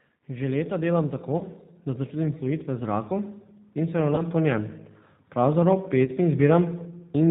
Že leta delam tako, da začutim fluid v zraku in se ravnam po njem, pravzaprav pesmi izbiram